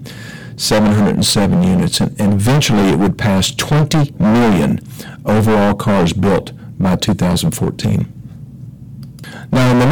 units. And eventually it would pass 20 million overall cars built by 2014. Now, in the